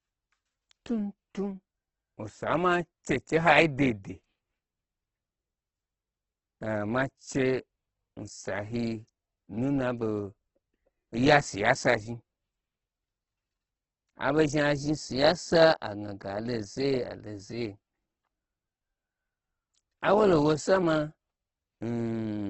tuntun sama che n chei n hai deidei am in a chen sayi nna ɓei yasiya sa chni, aɓei zhni azhni siyasa agna alo nzeye awolowo sama